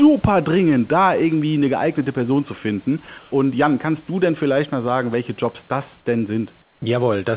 super dringend, da irgendwie eine geeignete Person zu finden. Und Jan, kannst du denn vielleicht mal sagen, welche Jobs das denn sind? Jawohl, das